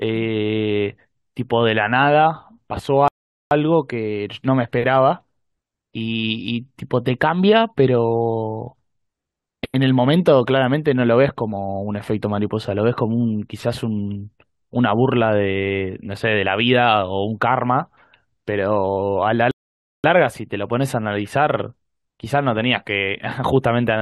eh, tipo de la nada, pasó algo que no me esperaba y, y tipo te cambia, pero... En el momento claramente no lo ves como un efecto mariposa, lo ves como un quizás un, una burla de, no sé, de la vida o un karma, pero a la larga si te lo pones a analizar, quizás no tenías que justamente